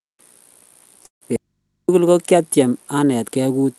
tugul ko kiatem anetgei